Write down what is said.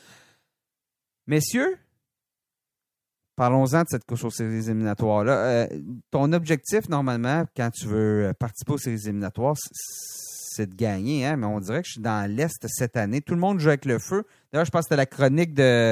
Messieurs, Parlons-en de cette course aux séries éliminatoires-là. ton objectif, normalement, quand tu veux participer aux séries éliminatoires, c'est c'est de gagner, hein, mais on dirait que je suis dans l'Est cette année. Tout le monde joue avec le feu. D'ailleurs, je pense que c'était la chronique de,